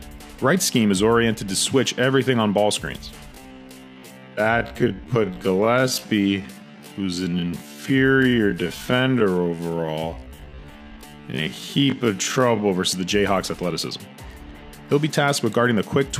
Wright's scheme is oriented to switch everything on ball screens. That could put Gillespie, who's an inferior defender overall, in a heap of trouble versus the Jayhawks' athleticism. He'll be tasked with guarding the quick